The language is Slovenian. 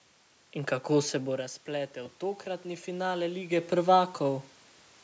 In kako se bo razpletel tokratni finale Lige prvakov?